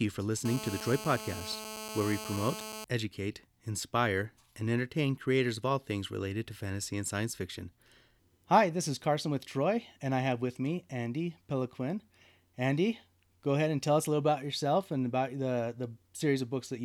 you for listening to the Troy Podcast, where we promote, educate, inspire, and entertain creators of all things related to fantasy and science fiction. Hi, this is Carson with Troy, and I have with me Andy Peloquin. Andy, go ahead and tell us a little about yourself and about the, the series of books that